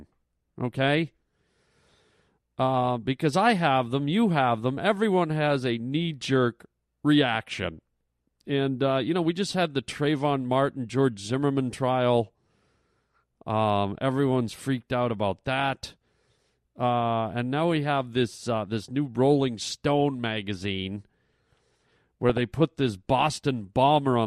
okay? Uh, because I have them, you have them, everyone has a knee jerk reaction. And, uh, you know, we just had the Trayvon Martin, George Zimmerman trial. Um, everyone's freaked out about that. Uh, and now we have this uh, this new Rolling Stone magazine where they put this Boston bomber on